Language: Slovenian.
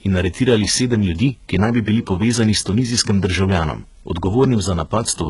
in aretirali sedem ljudi, ki naj bi bili povezani s tunizijskim državljanom, odgovornim za napad s